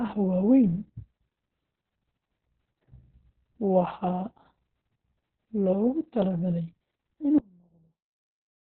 waaweyn waxaa loogu talagalay inuu noqdo